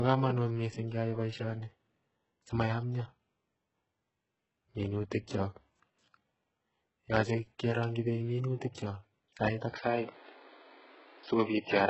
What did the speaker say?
komonut missing keyai boishoni simoyomyoo minutikchok, yoche kerongchii beek minutikyok sait ak Sait sikobiityo